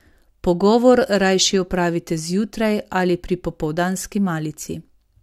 Pogovor rajši opravite zjutraj ali pri popoldanski malici.